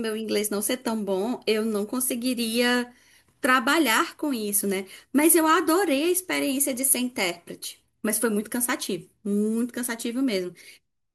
meu inglês não ser tão bom, eu não conseguiria trabalhar com isso, né? Mas eu adorei a experiência de ser intérprete. Mas foi muito cansativo, muito cansativo mesmo.